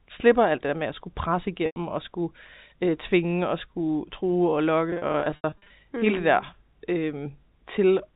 slipper alt det der med at skulle presse igennem, og skulle øh, tvinge, og skulle true og lokke, og altså mm. hele det mm. der øh, til